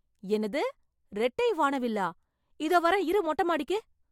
என்னது! ரெட்டை வானவில்லா! இதோ வரேன் இரு மொட்டை மாடிக்கு.